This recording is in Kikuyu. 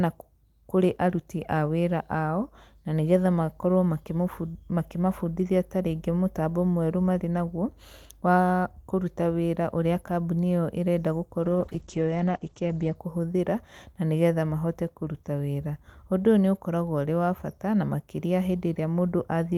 kũrĩ aruti a wĩra ao, na nĩgetha makorwo makĩmabundithia tarĩngĩ mũtambo mwerũ marĩ naguo, wa kũruta wĩra ũrĩa kambuni ĩyo ĩrenda gũkorwo ĩkĩoya na ĩkĩambia kũhũthĩra, na nĩgetha mahote kũruta wĩra. Ũndũ ũyũ nĩ ũkoragwo ũrĩ wa bata, na makĩria rĩrĩa mũndũ athiĩ